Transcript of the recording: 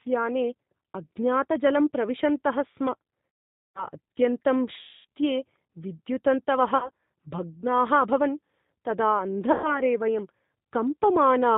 याने अज्ञातजलं प्रविशन्तः स्म अत्यन्तं शैत्ये विद्युत्तन्तवः भग्नाः अभवन्, तदा अन्धकारे वयं कम्पमानाः